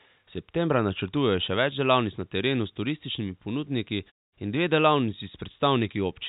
Septembra načrtujejo še več delavnic na terenu s turističnimi ponudniki in dve delavnici s predstavniki občin.